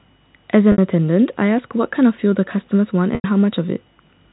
as an attendant I ask what kind of fuel the customers want and how much of it